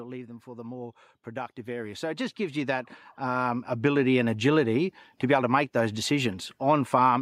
leave them for the more productive areas. So it just gives you that um, ability and agility to be able to make those decisions on farm